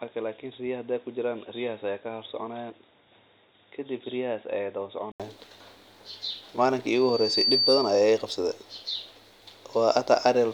lakin riya hadaay kujiraan riyaha ayaa soconayaan kadib waay soo kacayaan, malinta igu horeyse dib badan ayaa iga qabsade